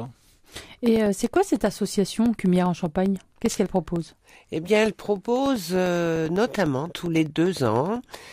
Et euh, c'est quoi cette association Cumière en Champagne Qu'est-ce qu'elle propose Eh bien, elle propose euh, notamment tous les deux ans